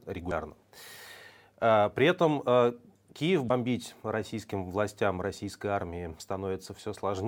регулярно. А, при этом Киев бомбить российским властям, российской армии становится все сложнее.